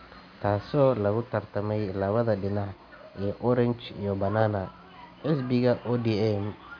taasoo lagu tartamay labada dhinac ee “orange” iyo “banana.” Xisbiga ODM